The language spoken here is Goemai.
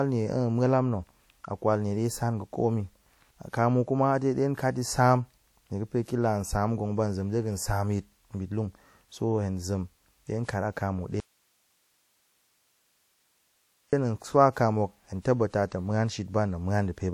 nie mualam na̱ a kwal nie ɗe san ga̱ koom yi, kamu kuma a de ɗe kat yi sam nie ga̱fe kila hen sam gong ba hen zem ɗe ga̱n sam yit nbit lun so hen zem ɗe kat la kamu ɗe tong swa kamu hok hen tabata tong muan shit ba tong muan ndipe